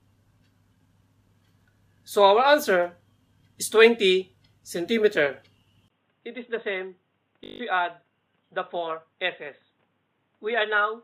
So our answer is 20 centimeter. It is the same we add the four SS. We are now